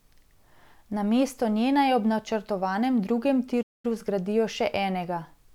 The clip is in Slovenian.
Namesto nje naj ob načrtovanem drugem tiru zgradijo še enega.